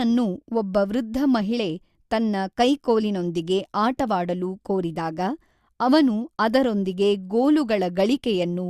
ಅವನನ್ನು ಒಬ್ಬ ವೃದ್ಧ ಮಹಿಳೆ ತನ್ನ ಕೈಕೋಲಿನೊಂದಿಗೆ ಆಟವಾಡಲು ಕೋರಿದಾಗ, ಅವನು ಅದರೊಂದಿಗೆ ಗೋಲುಗಳ ಗಳಿಕೆಯನ್ನು